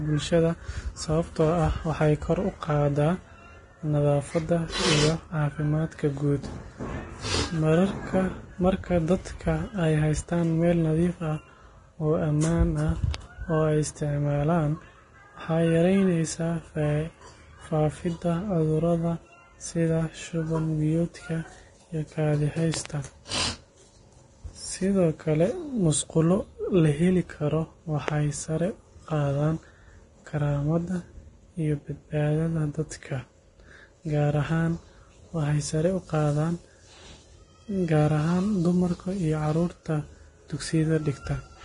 bulshada sababtoo ah waxay kor u qaaddaa nadaafadda iyo caafimaadka guud. Marka dadka ay haystaan meel nadiif ah oo ammaan ah oo ay isticmaalaan, waxay yareyneysaa faafidda cudurrada sida shuban-biyoodka iyo kaadi-heysta. Sidoo kale, musqulo la heli karo waxay sare u qaadaan karaamada iyo badbaadada dadka, gaar ahaan dumarka iyo carruurta dugsiyada dhigta.